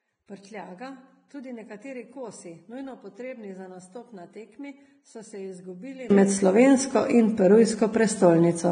Prtljaga, tudi nekateri kosi, nujno potrebni za nastop na tekmi, so se izgubili med slovensko in perujsko prestolnico.